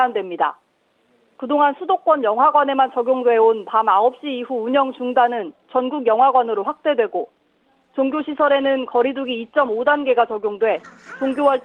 제한됩니다. 그동안 수도권 영화관에만 적용돼 온 밤 9시 이후 운영 중단은 전국 영화관으로 확대되고 종교시설에는 거리두기 2.5단계가 적용돼 종교활동은